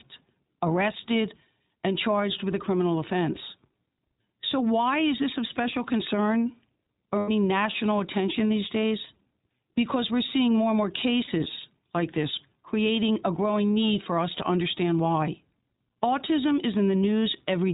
arrested, and charged with a criminal offense. So, why is this of special concern or any national attention these days? Because we're seeing more and more cases like this, creating a growing need for us to understand why. Autism is in the news every